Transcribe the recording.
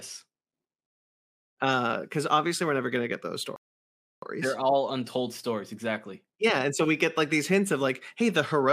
yes. Because uh, obviously we're never going to get those stories. They're all untold stories, exactly. Yeah, and so we get like these hints of like, hey, the